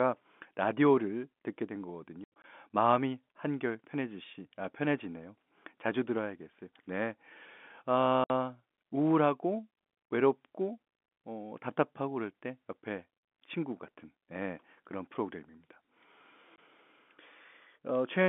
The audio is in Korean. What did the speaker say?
라디오를 듣게 된 거거든요. 마음이 한결 편해지시, 아, 편해지네요. 자주 들어야겠어요. 네. 아, 우울하고 외롭고 어, 답답하고 그럴 때 옆에 친구 같은 네, 그런 프로그램입니다. 어, 최현정